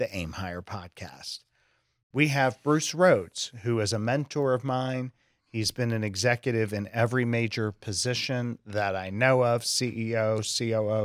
the Aim Higher podcast. We have Bruce Rhodes, who is a mentor of mine. He's been an executive in every major position that I know of CEO, COO,